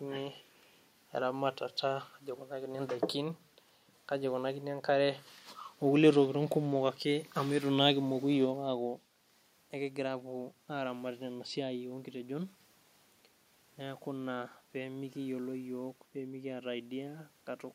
eramatata, kaji ikunakini idaikin, kaji ikunakini enkare, okulie tokitin kumok ake amu etu naa iyiok kimoku aaku aramat